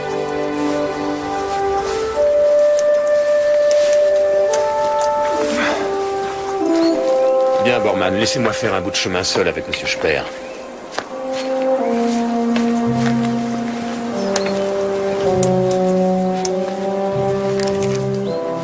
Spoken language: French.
bien, Bormann, Laissez-moi faire un bout de chemin seul avec M. Sperr.